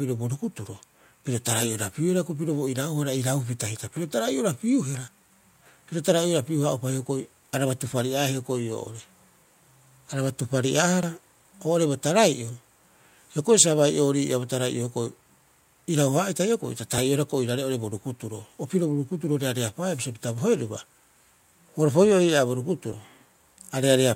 pirio bo rukuturo piro tarai'orapiuihara pirio bo irauhara, iraupita hita, piro tarai'orapiuihara piro tarai'orapihaa'opa hioko'i, araba tupari'aea hioko'i oo'ore. Araba tupari'aahara oo'ore bo tarai'o, hioko'i sa bai'oori ii'aa hioko'i irau- haa'ita hioko'i ta tarai'oehara oiraarei oo'ore bo rukuturoo. Opirobu rukuturo reareapaaea bisio pita bo heruba, bo ropoi'oo ii'aa bo rukuturo a